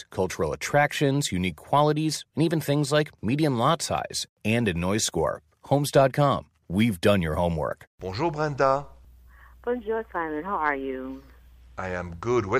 cultural attractions, unique qualities, and even things like median lot size and a noise score. Homes.com. We've done your homework. Bonjour, Brenda. Bonjour, Simon. How are you? I am good.